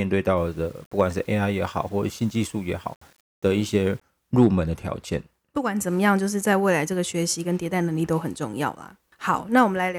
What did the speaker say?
对到的，不管是 AI 也好，或者新技术也好的一些入门的条件。不管怎么样，就是在未来这个学习跟迭代能力都很重要啦。好，那我们来